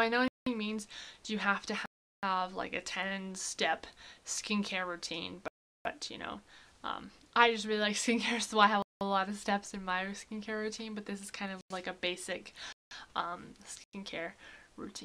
by no means do you have to have like a 10 step skincare routine, but you know, um, I just really like skincare, so I have a lot of steps in my skincare routine, but this is kind of like a basic um, skincare routine.